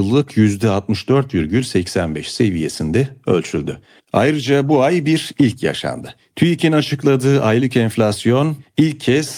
yıllık %64,85 seviyesinde ölçüldü. Ayrıca bu ay bir ilk yaşandı. TÜİK'in açıkladığı aylık enflasyon ilk kez